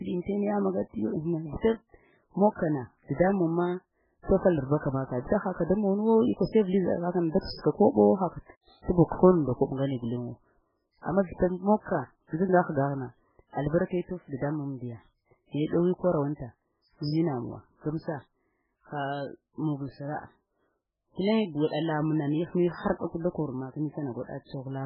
antene ya marga tiyo vita mongkana dadabaŋ ma tof albarkamava vita haka da monuwo ikwa sai vli zɗla kaknana da psə ka koɓo hakat hul da koɓo ngane guleŋo amma vita mogka daŋga hgahgna albarka tof dadabaŋ amdiya naye ɗo we kwara-wanta uzinamuwa gamsa ka mugal sanma'ah guleŋə gwaɗa lamaŋ nane hmə harɗakana dakar makni kana gwaɗa tsgho